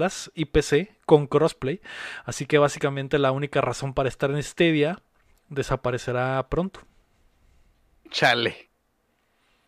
y PC con crossplay, así que básicamente la única razón para estar en Stevia desaparecerá pronto. Chale.